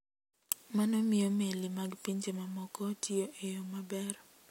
Mano miyo meli mag pinje mamoko tiyo e yo maber.